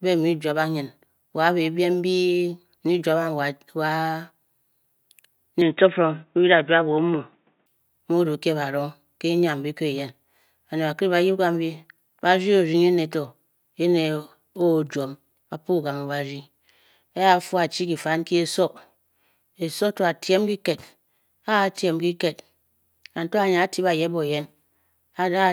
mbe bi mu juabang nyin, wa bebiem mbyi mu bi juabang wa ne tcifiring mbyi bi juab wa omu, mu da o kye barong ke enyam biko eyen, baned bakire ba yip kambyi ba rdyi ordyi ene to, ene o-juom, ba puu kamu ba rdyi a-a fu a chi kifad nki eso, eso to a tyem kiked, a-a tyem kiked, kanto anyi a ti bayep wo yen, a a man